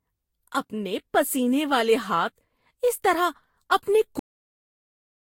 اپنے پسینے والے ہاتھ اس طرح اپنے